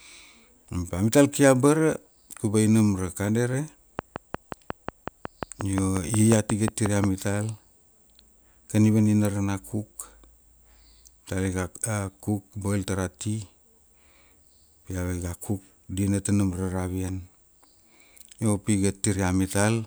A mital ki abara, kubai nam ra kadere, io ia iat iga tiria mital, kave ninara na kuk, tali ga, a kuk, boil tara tea, pi avega kuk, dinner tanam ra ravian. Io pi ga tiria mital.